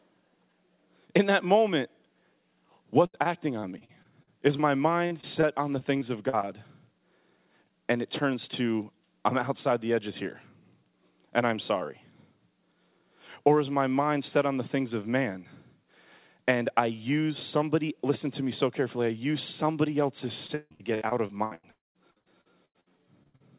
In that moment, what's acting on me? Is my mind set on the things of God? And it turns to, I'm outside the edges here, and I'm sorry. Or is my mind set on the things of man? And I use somebody, listen to me so carefully, I use somebody else's sin to get out of mine.